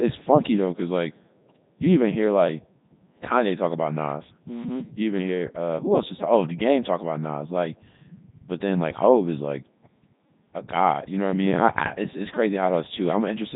it's funky though, cause like you even hear like Kanye talk about Nas. Mm-hmm. You even hear uh, who else just talk, oh the game talk about Nas. Like, but then like Hove is like a god. You know what I mean? Yeah. I, I, it's it's crazy how those two. I'm interested